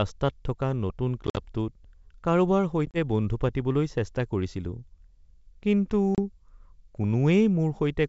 ৰাস্তাত থকা নতুন ক্লাবটোত কাৰোবাৰ সৈতে বন্ধু পাতিবলৈ চেষ্টা কৰিছিলোঁ, কিন্তু কোনোৱেই মোৰ সৈতে